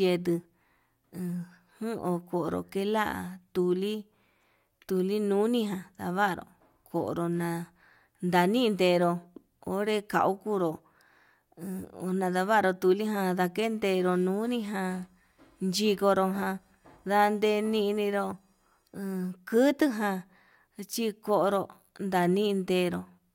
yetuu en jun okonró kenla'a, tuli tuli nuniján ndavaru konró na'a ndanin tenró, onre kaukuru en una ndavaru tuliján kenderu nuniján yikonrojan ndande nininró ankutuján, chikonro nandi nenró